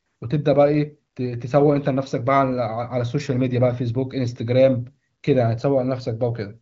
وتبدا بقى ايه ت- تسوق انت لنفسك بقى على على السوشيال ميديا بقى فيسبوك انستجرام كده يعني تسوق لنفسك بقى وكده